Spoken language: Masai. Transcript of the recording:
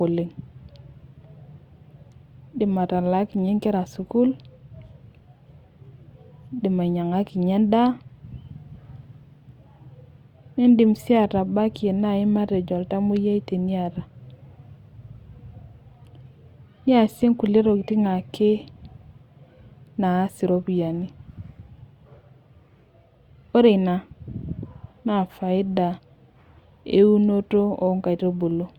oleng. idi. atalaakinye nkera sukuul idim ainyiangakinye edaa nidim sii atabakie naai matejo oltamoyiai teniata. niyasie nkulie tokitin ake naas iropiyiani. ore Ina naa faida eunoto oo nkaitubulu.